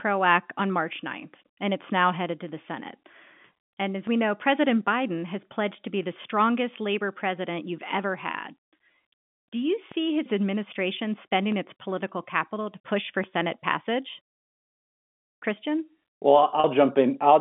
PRO Act on March 9th, and it's now headed to the Senate. And as we know, President Biden has pledged to be the strongest labor president you've ever had. Do you see his administration spending its political capital to push for Senate passage? Christian? Well, I'll jump in. I'll